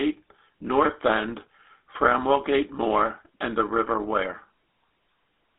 North End, Framwellgate Moor and the River Wear.